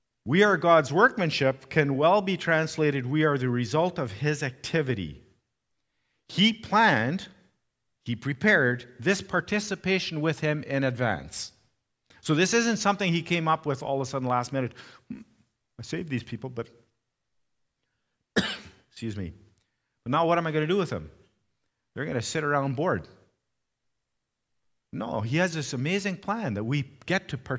We are God's workmanship can well be translated, we are the result of his activity. He planned, he prepared this participation with him in advance. So this isn't something he came up with all of a sudden last minute. I saved these people, but excuse me. But now what am I going to do with them? They're going to sit around bored. No, he has this amazing plan that we get to